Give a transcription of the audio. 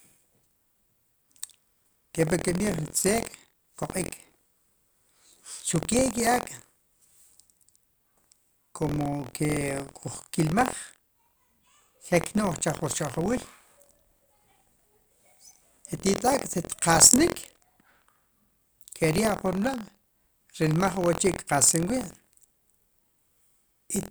keplikinb'ij tz'ek koq'ik xuqke ke ak' komo ke ojkilmaj ke knoj chij wu rxoq'jawil ri tit ak' si shqasnik keryaq wu rmlob' rilmaj wachi kqasinwi y